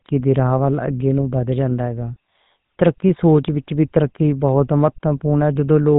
ترقی دیاں راہواں اُتے اگے نوں بڑھ جاندا ہے۔ سوچ وچ وی ترقی بہُت مہتوپورن ہے۔ جدوں